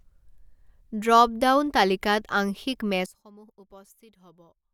Dropdown তালিকাত আংশিক মেচসমূহ উপস্থিত হব।